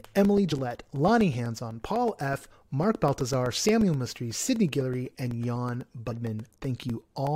Emily Gillette, Lonnie Hands on, Paul F., Mark Baltazar, Samuel Mystery, Sydney Guillory, and Jan Budman. Thank you